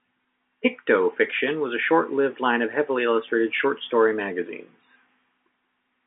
"Picto-Fiction" was a short-lived line of heavily illustrated short story magazines.